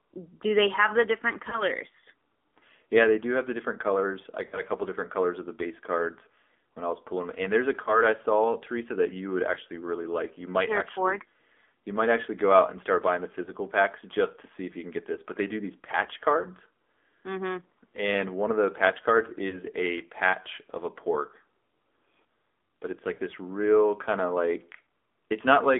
do they have the different colors? Yeah, they do have the different colors. I a couple different colors of the base cards when I was pulling them. And there's a card I saw, Teresa, that you would actually really like. You might actually you might actually go out and start buying the physical packs just to see if you can get this. But they do these patch cards. Mm-hmm. And one of the patch cards is a patch of a porg. But it's like this real kind of like it's not